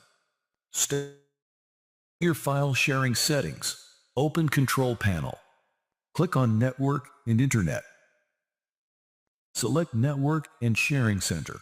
Step file sharing settings. Open Control Panel. Click on Network and Internet select Network and Sharing Center.